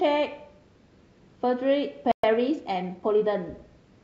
Accucheck Furtere Paris and Polident